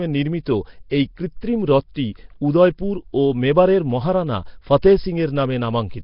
নির্মিত এই কৃত্রিম হ্রদটি উদয়পুর ও মেবারের মহারানা ফতেহ সিংয়ের নামে নামাঙ্কিত।